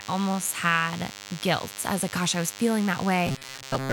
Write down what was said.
almost had guilt. I was like, gosh, I was feeling that way, but we were